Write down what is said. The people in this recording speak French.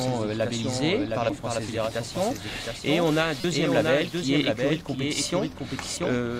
d'équitation labellisée par la française d'équitation, et on a un deuxième label qui est écurie de compétition,